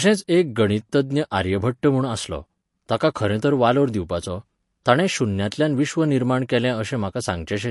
तशेंच एक गणितज्ञ आर्यभट्ट म्हूण आसलो, ताका खरें तर वालोर दिवपाचो. ताणें शुन्यांतल्यान विश्व निर्माण केलें अशें म्हाका सांगचेशें